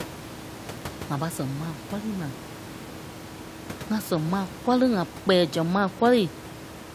ŋa pâi sɛŋ mai kɔri naa. Ŋá sɛŋ mai kɔ́ri ŋa kpɛ́ɛ zɛŋ mai kɔri